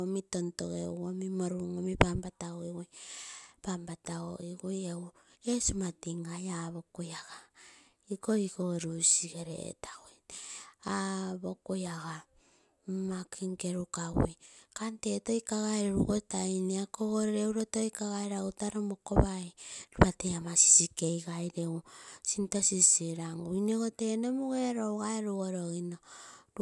omi tontogegui omi morum omii panpata gogigui. Egu ee sumatim gai apokui aga iko igikoge lusisige etaguine apokui aga ama ken kerukagui, kan tee toi kagai rugotaine akogo reulo toi kagai ragutaro moropai ropa tee ama soikei rai regu sinto sisirangui. Nee goo tee nonuge lougai rugoroginoo.